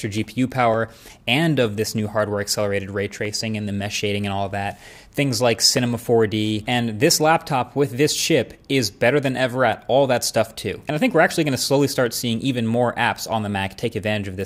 GPU power and of this new hardware accelerated ray tracing and the mesh shading and all that. Things like Cinema 4D. And this laptop with this chip is better than ever at all that stuff too. And I think we're actually going to slowly start seeing even more apps on the Mac take advantage of this